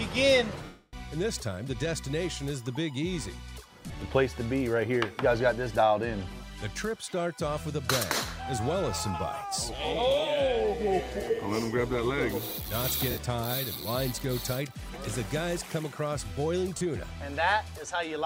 begin. And this time, the destination is the Big Easy. The place to be right here. You guys got this dialed in. The trip starts off with a bang, as well as some bites. Oh. I'll let them grab that leg. Knots get tied and lines go tight as the guys come across boiling tuna. And that is how you